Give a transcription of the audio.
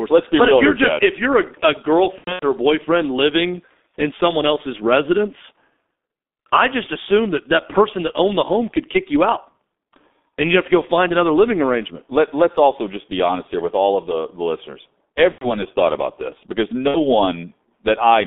Let's be but real. But if you're here, just Chad. if you're a, a girlfriend or boyfriend living in someone else's residence, I just assume that that person that owned the home could kick you out. And you'd have to go find another living arrangement. Let, let's also just be honest here with all of the, the listeners. Everyone has thought about this because no one that I